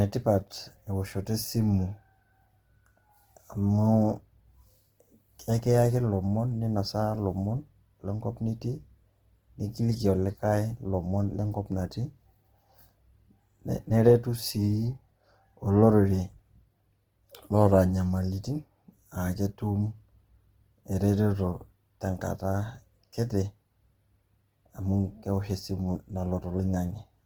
Enetipat eoshoto e simu amu ke kiyaki lomon ninosaa ilomon le nkop nitii, nekiliki likai lomon le nkop natii, neretu sii olorere loata nyamalitin aa ketum ereteto te nkata kiti amu eosh esimu nalo toloing'ang'e.